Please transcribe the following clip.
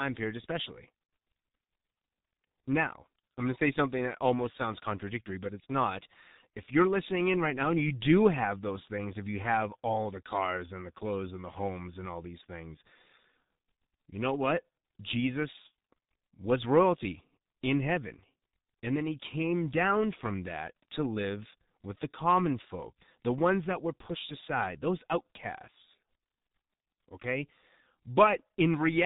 time period, especially. Now, I'm going to say something that almost sounds contradictory, but it's not. If you're listening in right now and you do have those things, if you have all the cars and the clothes and the homes and all these things, you know what? Jesus was royalty in heaven. And then he came down from that to live with the common folk, the ones that were pushed aside, those outcasts. Okay? But in